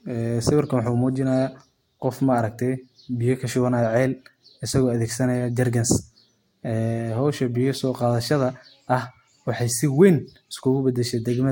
Sawirkaan wuxu mujinaya qof ma'aragtay biiya kaa shubaanayo ceel isago adegsanayo jerrycans ee howsha biyaa so qadashadaa aah waxey si weyn iskuguu badaashe degmadaa